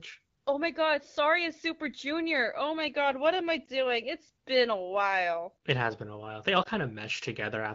Oh my god, Sorry is Super Junior. Oh my god, what am I doing? It's been a while. It has been a while. They all kind of mesh together